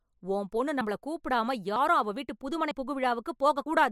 உன் பொண்ணு நம்மள கூப்பிடாம யாரும் அவ வீட்டு புதுமனை புகுவிழாக்கு போகக் கூடாது